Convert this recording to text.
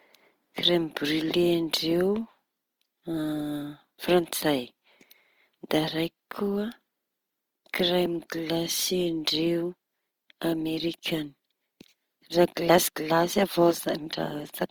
kiraimy briley ndreo frantsay. Da raiky koa kiraimy gilasy ndreo amerikaña raha gilasy gilasy avao zañy raha